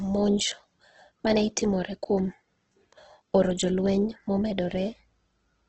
monij ma ni e otimoreno kuom oro jolweniy momedore